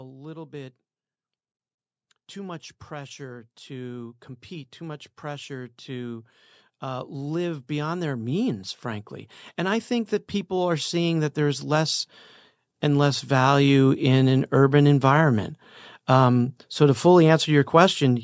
little bit too much pressure to compete, too much pressure to uh, live beyond their means, frankly. And I think that people are seeing that there's less and less value in an urban environment. Um, so to fully answer your question,